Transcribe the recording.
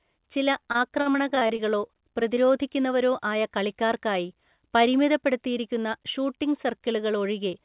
ചില ആക്രമണകാരികളോ പ്രതിരോധിക്കുന്നവരോ ആയ കളിക്കാര്‍ക്കായി പരിമിതപ്പെടുത്തിയിരിക്കുന്ന 'ഷൂട്ടിംഗ് സർക്കിളു'കൾ ഒഴികെ,